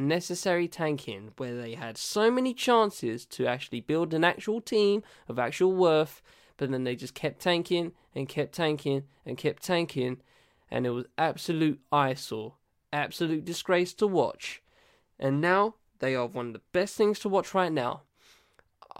unnecessary tanking where they had so many chances to actually build an actual team of actual worth, but then they just kept tanking and kept tanking and kept tanking, and it was absolute eyesore, absolute disgrace to watch. And now they are one of the best things to watch right now